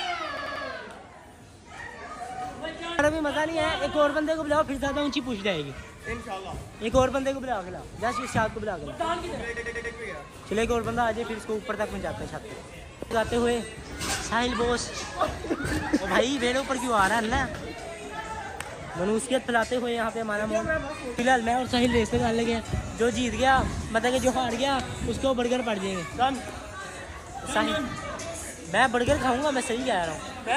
में मज़ा नहीं आया एक और बंदे को बुलाओ फिर ज़्यादा ऊंची पूछ जाएगी एक और बंदे को बुला के लाओ जस्ट इस छाप को बुला के चलो एक और बंदा आ जाए फिर इसको ऊपर तक पहुँचाते हैं छाप जाते हुए साहिल बोस और भाई मेरे ऊपर क्यों आ रहा है ना मनूसियत फैलाते हुए यहाँ पे हमारा मोल फिलहाल मैं और साहिल रेस में डालने जो जीत गया मतलब कि जो हार गया उसको बर्गर पड़ जाएंगे साहिल मैं बर्गर खाऊंगा मैं सही कह रहा हूँ मैं